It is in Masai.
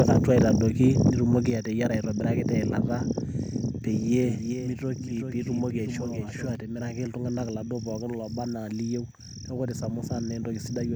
atua aitadoki pitumoki ateyiara aitobiraki teilata peyie mitoki pitumoki aishoo ashu atimiraki iltung'anak iladuo pookin loba enaa iliyieu. Neeku ore samosa na entoki sidai